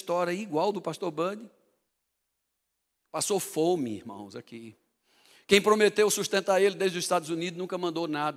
história igual do pastor Bundy? Passou fome, irmãos, aqui. Quem prometeu sustentar ele desde os Estados Unidos nunca mandou nada.